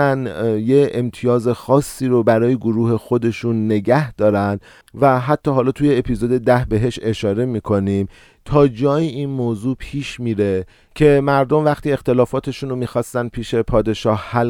یه امتیاز خاصی رو برای گروه خودشون نگه دارن و حتی حالا توی اپیزود ده بهش اشاره میکنیم تا جای این موضوع پیش میره که مردم وقتی اختلافاتشون رو میخواستن پیش پادشاه حل